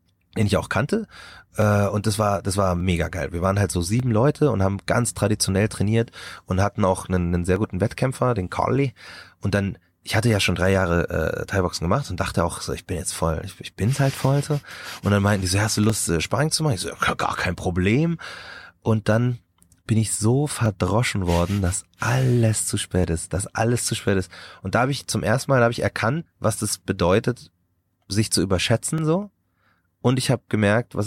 den ich auch kannte. Äh, und das war, das war mega geil. Wir waren halt so sieben Leute und haben ganz traditionell trainiert und hatten auch einen, einen sehr guten Wettkämpfer, den Carly. Und dann, ich hatte ja schon drei Jahre äh, Thai-Boxen gemacht und dachte auch so, ich bin jetzt voll, ich, ich bin's halt voll so. Und dann meinten die so, hast du Lust, äh, Sparring zu machen? Ich so, ja, gar kein Problem. Und dann bin ich so verdroschen worden, dass alles zu spät ist, dass alles zu spät ist. Und da habe ich zum ersten Mal, da habe ich erkannt, was das bedeutet, sich zu überschätzen so und ich habe gemerkt, was